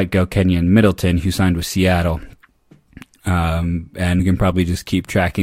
go Keynan Middleton, who signed with Seattle. Um, and we can probably just keep tracking